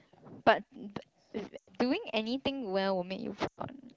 but but doing anything well will make you proud